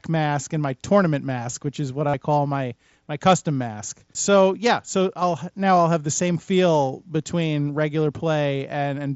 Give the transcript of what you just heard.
mask and my tournament mask, which is what I call my my custom mask. So yeah, so I'll now I'll have the same feel between regular play and and